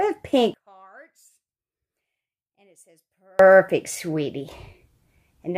with pink hearts. And it says, perfect, sweetie. And